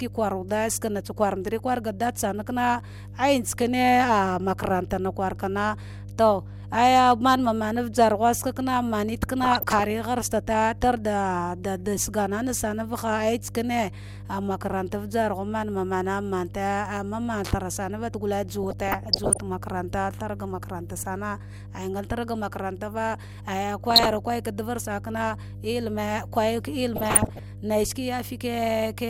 kurwude, sakan tsa kwarmadir kwar dada bana kana eg tsare are makaratana kwar vana ta aja mamanan vjara gb mainetana kare gharstate dada sazana nasana vagha ah makarata vjarghu mama na ama mathanaganavate juwata makata makaranta sama engathara ga makaratava aya jwaya kawal tavar sanakana ilme kagaka ilime naiske yafi va l hincha.